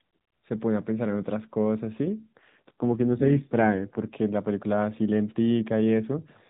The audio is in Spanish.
se pone a pensar en otras cosas, ¿sí? Como que uno se distrae porque la película así lentica y eso,